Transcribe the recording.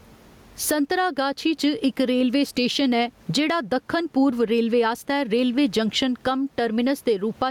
संतरागाछी च इक railway station ऐ जेह्‌‌ड़ा दक्खन पूर्व रेलवे आस्तै रेलवे जंक्शन कम टर्मिनस दे रूपा